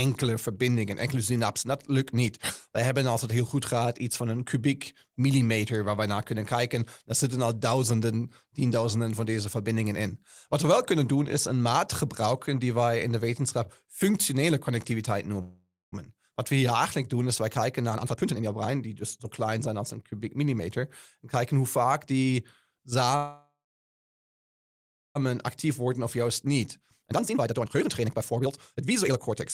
enkele verbindingen, enkele synapsen. Dat lukt niet. Wij hebben altijd heel goed gehad iets van een kubiek millimeter waar wij naar kunnen kijken. Daar zitten al duizenden, tienduizenden van deze verbindingen in. Wat we wel kunnen doen is een maat gebruiken die wij in de wetenschap functionele connectiviteit noemen. Wat we hier eigenlijk doen is wij kijken naar een aantal punten in jouw brein, die dus zo klein zijn als een kubiek millimeter, en kijken hoe vaak die samen actief worden of juist niet. En dan zien wij dat door een geheugentraining bijvoorbeeld het visuele cortex,